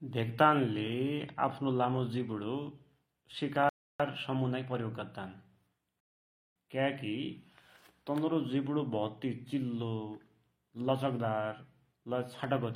भेक्तानले आफ्नो लामो जिबडो शिकार समुनाकी प्रयोग गद्दान । क्याकी तनरो जिबडो भौत्ति चिल्लो, लचकदार लै छाटा